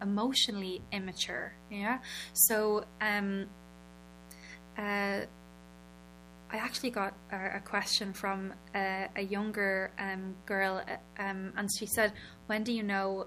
emotionally immature. Yeah. So um, uh, I actually got a, a question from a, a younger um, girl, uh, um, and she said, "When do you know?